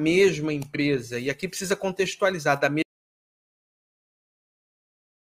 mesma empresa. E aqui precisa contextualizar, da mesma